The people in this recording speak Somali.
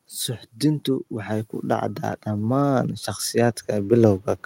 Suuxdintu waxay ku dhacdaa dhammaan shakhsiyaadka bilawga ka hor